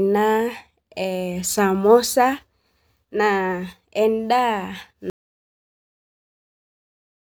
ena e samosa naa endaa